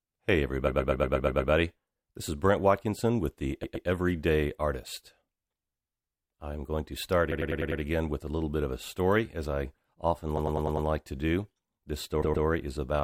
Hey, everybody. This is Brent Watkinson with The Everyday Artist. I'm going to start again with a little bit of a story, as I often like to do. This story is about